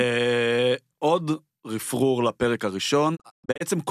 עוד רפרור לפרק הראשון. בעצם כל